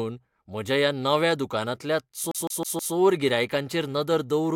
म्हज्या ह्या नव्या दुकानांतल्या चोर गिरायकांचेर नदर दवरून